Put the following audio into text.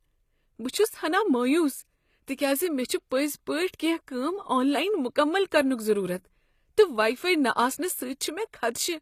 "بہٕ چھس ہناہ مایوس تکیاز مےٚ چھ پٔزۍ پٲٹھۍ کیٚنہہ کٲم آن لائن مکمل کرنک ضرورت، تہٕ واٮیی فایی نہ آسنہٕ سۭتۍ چھ مےٚ خدشہ "